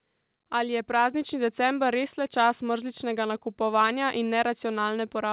Ali je praznični december res le čas mrzličnega nakupovanja in neracionalne